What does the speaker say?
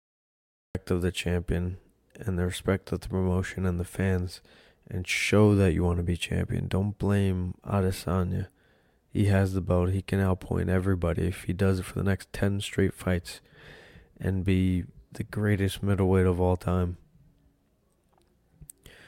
earn respect of the champion and the respect of the promotion and the fans and show that you want to be champion. Don't blame Adesanya. He has the belt. He can outpoint everybody if he does it for the next 10 straight fights and be the greatest middleweight of all time.